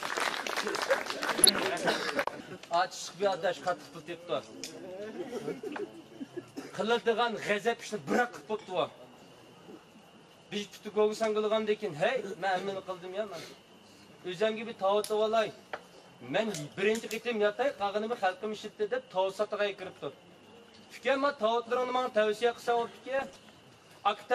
Açık bir adaş katıp tutup da. Kılıldığan gazep işte bırakıp tuttu o. Bir tutuk olsan kılığan dekin, hey, ben emini kıldım ya ben. Özem gibi tavat tavalay. Ben birinci kitim yatay, kağınımı halkım işitti deyip tavat satığa yıkırıp dur. Fikir ama tavatlarını bana tavsiye kısa o fikir. Ак